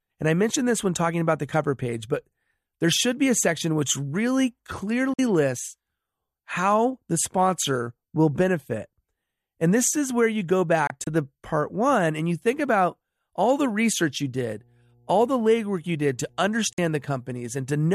And I mentioned this when talking about the cover page, but there should be a section which really clearly lists how the sponsor will benefit. And this is where you go back to the part one and you think about all the research you did, all the legwork you did to understand the companies and to